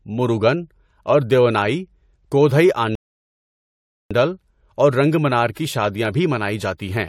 مروگن اور دیوانائی، کودھئی آنڈال اور رنگمنار کی شادیاں بھی منائی جاتی ہیں۔